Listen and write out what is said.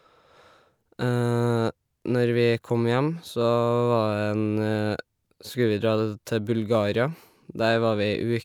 Når vi kom hjem, så var det en skulle vi dra d til Bulgaria Der var vi ei